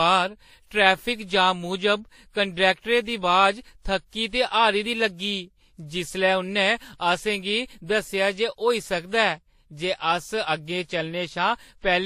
बाह्‌र traffic jam मूजब कंडक्टरै दी अबाज थक्की ते हारी दी लग्गी जिसलै उʼन्नै असें गी दस्सेआ जे होई सकदा ऐ जे अस अग्गें चलने शा पैह्‌लें